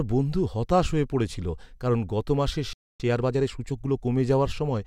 বন্ধু হতাশ হয়ে পড়েছিল, কারণ গত মাসে শেয়ার বাজারের সূচকগুলো কমে যাওয়ার সময়